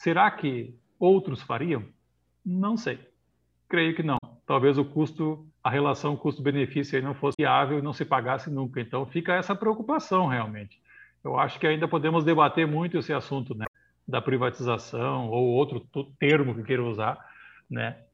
será que outros fariam? Não sei. Creio que não. Talvez o custo, a relação custo-benefício aí não fosse viável e não se pagasse nunca. Então fica essa preocupação realmente. Eu acho que ainda podemos debater muito esse assunto, né? da privatização ou outro termo que queira usar, né,